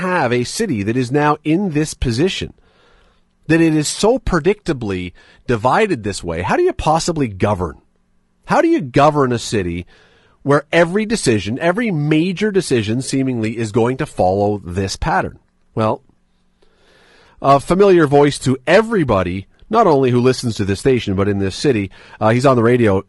have a city that is now in this position, that it is so predictably divided this way, how do you possibly govern? How do you govern a city where every decision, every major decision seemingly is going to follow this pattern? Well, a familiar voice to everybody, not only who listens to this station, but in this city. Uh, he's on the radio